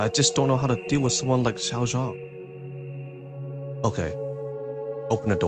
but I just don't know how to deal with someone like Xiao Zhang. Okay. open the